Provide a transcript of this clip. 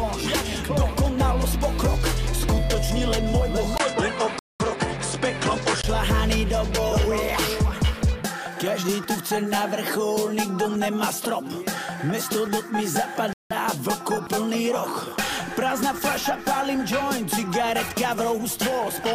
Dokonalosť pokrok, skutočný len môj boh Len okrok s peklom pošľahaný do bohu Každý tu chce na vrchol, nikto nemá strop Mesto do tmy zapadá, vlkov plný roh Prázdna faša, palím joint Cigaretka v rohu stvo